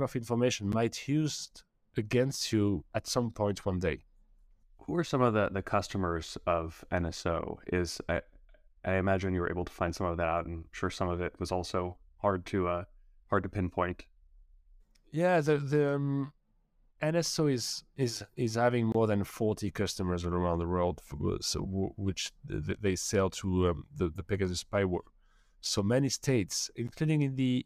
of information might used against you at some point one day. Who are some of the, the customers of NSO? Is I, I imagine you were able to find some of that out, and I'm sure some of it was also hard to uh, hard to pinpoint. Yeah, the the um, NSO is is is having more than forty customers around the world, for, so, which they sell to um, the, the Pegasus spyware. So many states, including in the